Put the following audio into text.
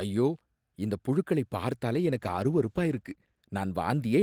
ஐயோ! இந்த புழுக்களை பார்த்தாலே எனக்கு அருவருப்பா இருக்கு, நான் வாந்தியே